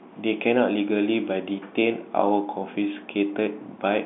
they cannot legally by detained our confiscated by